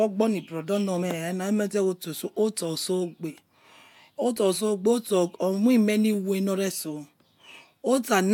nagbogbo ni̱ brother onomeh erena̱ emeze̱ khotsta otso̱ otsa̱ osogbe̱ otsa̱ o moi many way noṟ retso otsa